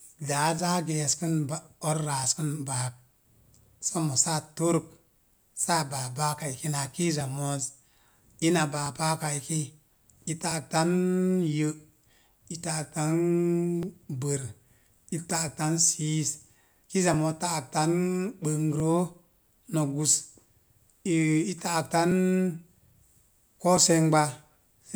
Daa zaa geeskən ba', or raaskən baak, somo saa fork saa baa baaka eki naa kiiza mo̱o̱z. Ina baa baaka eki, i ta'aktan nyə', i ta'aktan bər, i ta'aktan nyə', i ta'aktann bər, i ta'aktann siis kiiza mo̱o̱z ta'aktan bəng roo, no̱k gus ita'aktann ko̱o̱ se̱ngba